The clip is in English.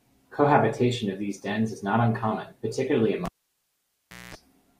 Cohabitation of these dens is not uncommon, particularly among